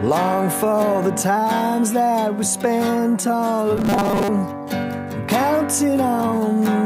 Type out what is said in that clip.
for the times that we spent all alone, I'm counting on